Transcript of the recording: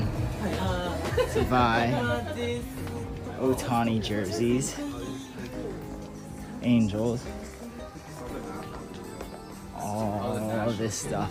to buy Otani jerseys, Angels, all this stuff.